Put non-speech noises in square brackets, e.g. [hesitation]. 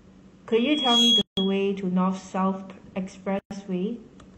could you tell me the way to North South [hesitation] Expressway